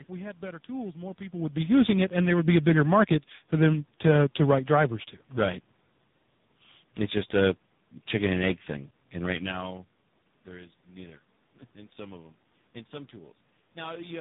If we had better tools, more people would be using it, and there would be a bigger market for them to to write drivers to. Right. It's just a chicken and egg thing, and right now there is neither in some of them, in some tools. Now you